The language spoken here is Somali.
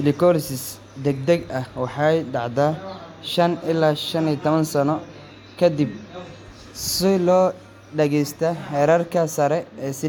Silicosis degdega ah waxay dhacdaa 5 ilaa 15 sano ka dib soo-gaadhista heerarka sare ee